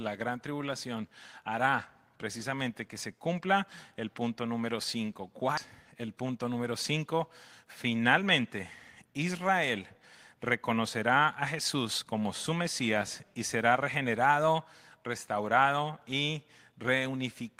la gran tribulación hará precisamente que se cumpla el punto número 5. ¿Cuál el punto número 5? Finalmente, Israel reconocerá a Jesús como su Mesías y será regenerado, restaurado y reunificado.